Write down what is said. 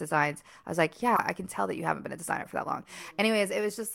designs i was like yeah i can tell that you haven't been a designer for that long anyways it was just